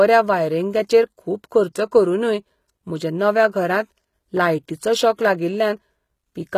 बऱ्या वायरिंगाचेर खूब खर्च करूनय म्हज्या नव्या घरांत लायटीचो शॉक लागिल्ल्यान पिकार